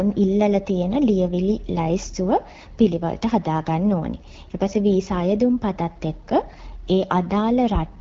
ඉල්ලලා තියෙන ලියවිලි ලැයිස්තුව පිළිවෙලට හදා ගන්න ඕනේ. ඊට පස්සේ වීසා අයදුම්පතත් එක්ක ඒ අදාළ රටේ